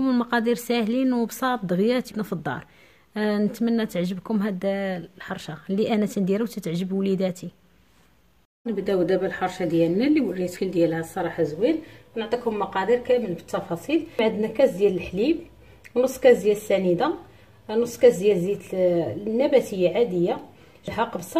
والمقادير ساهلين وبساط دغيا تيكونوا عندنا في الدار آه نتمنى تعجبكم هاد الحرشه اللي انا تنديرها وتتعجب وليداتي نبداو دابا الحرشه ديالنا اللي وريتكم الشكل ديالها الصراحه زوين نعطيكم مقادير كامل بالتفاصيل عندنا كاس ديال الحليب ونص كاس ديال السنيده نص كاس ديال الزيت النباتيه عاديه الملحه قبصه